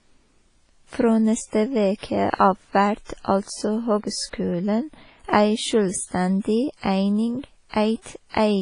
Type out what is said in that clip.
Frå neste veke av vert altså høgskulen ei sjølvstendig eining , eit